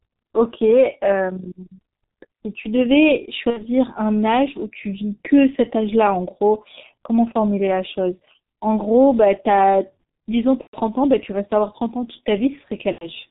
Ok. euh, si tu devais choisir un âge où tu vis que cet âge-là, en gros, comment formuler la chose? En gros, bah, t'as, disons, t'as 30 ans, bah, tu restes à avoir 30 ans toute ta vie, ce serait quel âge?